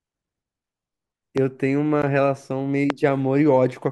eu tenho uma relação meio de amor e ódio com a